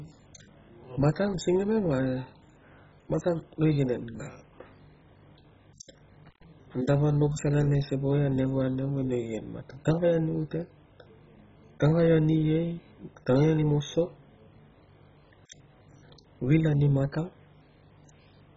Matang singimem val matang ko igenen. Kan ta van no pasal ane voi, ane voi, ane voi, no igenen tangai ani uten, tangai ani ei, tangai ani moso, vil ani matang,